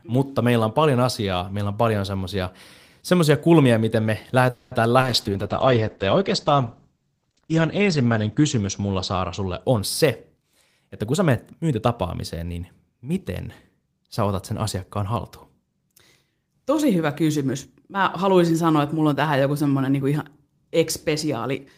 mutta meillä on paljon asiaa, meillä on paljon semmoisia semmoisia kulmia, miten me lähdetään lähestyyn tätä aihetta. Ja oikeastaan ihan ensimmäinen kysymys mulla Saara sulle on se, että kun sä menet myyntitapaamiseen, niin miten sä otat sen asiakkaan haltuun? Tosi hyvä kysymys. Mä haluaisin sanoa, että mulla on tähän joku semmoinen niin ihan ekspesiaali